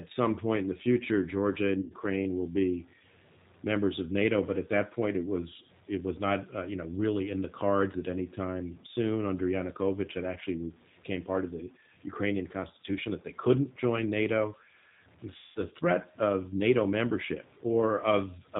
at some point in the future, Georgia and Ukraine will be members of NATO. But at that point, it was it was not, uh, you know, really in the cards at any time soon. Under Yanukovych, it actually became part of the Ukrainian constitution that they couldn't join NATO. And so threat of NATO membership or of a